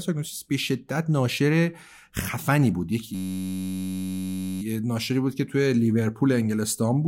سایگنوسیس به شدت ناشر خفنی بود یک ناشری بود که توی لیورپول انگلستان